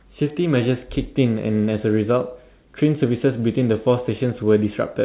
safety measures kicked in and as A result train services between the four stations were disrupted